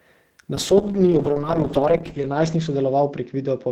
Na sodni obravnavi v torek je najstnik sodeloval prek video